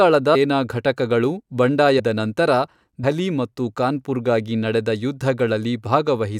ಬಂಗಾಳದ ಸೇನಾ ಘಟಕಗಳು, ಬಂಡಾಯವೆದ್ದ ನಂತರ, ದೆಹಲಿ ಮತ್ತು ಕಾನ್ಪುರ್ಗಾಗಿ ನಡೆದ ಯುದ್ಧಗಳಲ್ಲಿ ಭಾಗವಹಿಸಲು